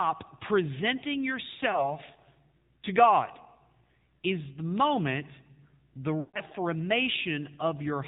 presenting yourself to God is the moment the reformation of your